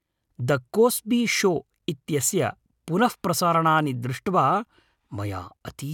"the Cosby show" इत्यस्य पुनःप्रसारणानि दृष्ट्वा मया अतीव